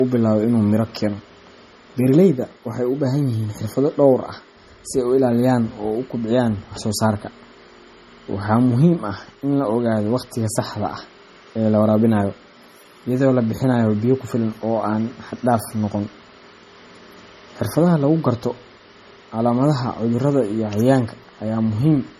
uu bilaabo inuu miro keeno, beeraleyda waxay u baahan yihiin xirfado dhowr ah si ay u ilaaliyaan oo u kobciyaan wax soosaarka. Waxaa muhiim ah in la ogaado waqtiga saxda ah ee la waraabinayo, iyadoo la bixinayo biyo ku filan oo aan xad dhaaf noqon. Xirfadda lagu garto calaamadaha cudurrada iyo cayayaanka ayaa muhiim